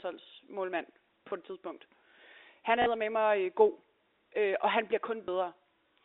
A-landsholds målmand på et tidspunkt. Han æder med mig øh, god, øh, og han bliver kun bedre.